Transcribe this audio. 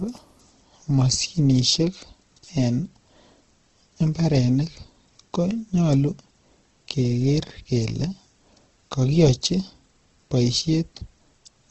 mashinisiek en mbarenik ko nyolu keger kele kokiyochi boisiet